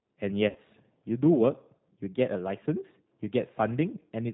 and yes you do work you get a license you get funding and it's